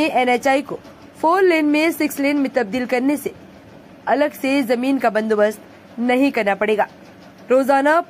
NHI को four lane में six lane में तब्दील करने से अलग से जमीन का बंदोबस्त नहीं करना पड़ेगा रोजाना